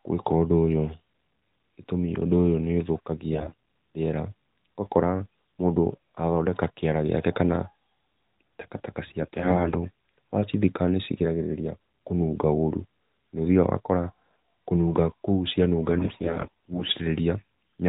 gwĩka ũndũ ũyũ gĩtũmi ũndũ ũyũ nĩ ũthũkagia rĩera, ũgakora mũndũ athondeka kĩara gĩake kana taka taka ciake handũ, wacithika nĩ cirigagĩrĩria kũnunga ũru. Nĩũthiaga ũgakora kũnunga kũu cianunga nĩciagucĩrĩria